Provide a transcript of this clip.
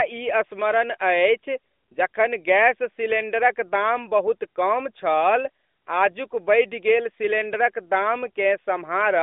ई स्मरण अछि जखन गैस सिलेंडरक दाम बहुत कम छल। आजुक बढ़ि गेल सिलेंडरक दाम केँ सम्हारब